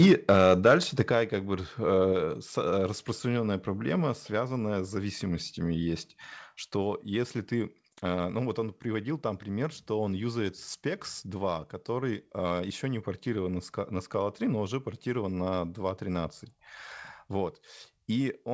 И э, дальше такая как бы э, распространенная проблема, связанная с зависимостями есть, что если ты ну вот он приводил там пример, что он юзает Specs 2, который а, еще не портирован на Scala 3, но уже портирован на 2.13. Вот. И